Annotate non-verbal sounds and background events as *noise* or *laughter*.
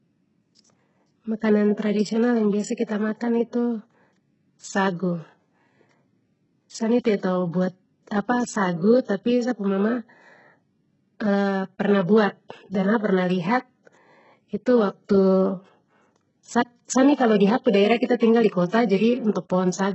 Makanan tradisional yang bisa kita makan itu sagu. Sa ni tida tahu buat *hesitation* sagu tapi sa pu mama pernah buat dan ha pernah lihat, itu waktu, sa-sa ni kalo di ha pu daerah kita tinggal di kota jadi untuk pohon sagu